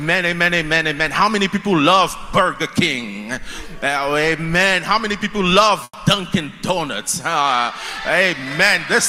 Many, many, many many. How many people love Burger King? amen. How many people love Dunkin' Donuts? Uh, amen. This